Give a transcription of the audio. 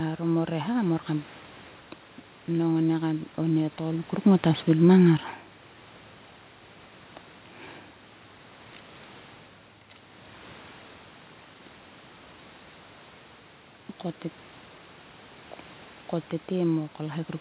o reha mor kam nhong oni kain. Oni tgoluk ruk ngota mang ngar. Ko tete mo kolkhek ruk